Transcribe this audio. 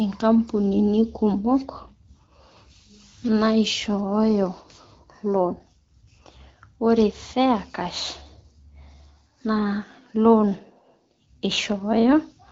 inkampunini kumok naishooyo loan. Ore Fair cash, naa loan eishooyo,